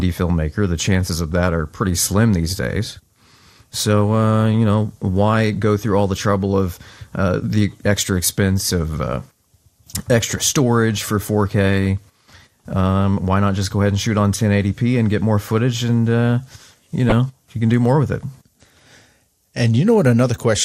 filmmaker. The chances of that are pretty slim these days. So uh, you know why go through all the trouble of uh, the extra expense of uh, extra storage for 4K? Um, why not just go ahead and shoot on 1080p and get more footage and uh, you know you can do more with it. And you know what? Another question.